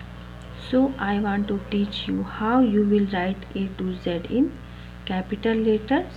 so I want to teach you how you will write A to Z in capital letters